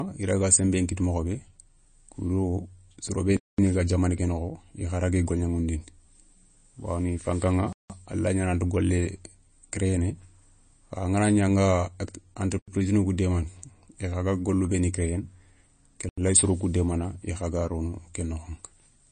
i ragga senbe nkitta mokho bé, kou do soro béénou ga diamané ké nokho i kha ragui golgnaηundini. bawoni fankaηa a lawa gnana anta gollé créené, kha angana gna anga entreprise ni kou démana a khaga golou bénou créeene ké layi soro kou démana i kha ga rono ké nokho.